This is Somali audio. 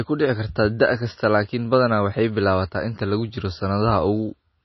ku dhici kartaa da' kasta, laakiin badanaa waxay bilaabataa inta lagu jiro sannadaha ugu